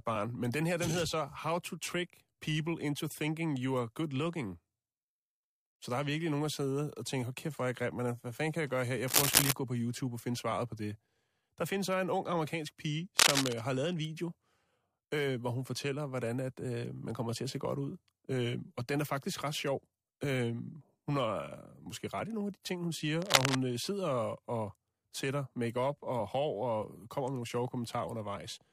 barn. Men den her, den hedder så How to Trick People into Thinking You Are Good Looking. Så der er virkelig nogen, at sidde og tænker, hold kæft, hvor er jeg grim, men hvad fanden kan jeg gøre her? Jeg prøver sgu lige at gå på YouTube og finde svaret på det. Der findes så en ung amerikansk pige, som øh, har lavet en video, øh, hvor hun fortæller, hvordan at, øh, man kommer til at se godt ud. Øh, og den er faktisk ret sjov. Øh, hun har måske ret i nogle af de ting, hun siger, og hun øh, sidder og, og sætter makeup og hår og kommer med nogle sjove kommentarer undervejs.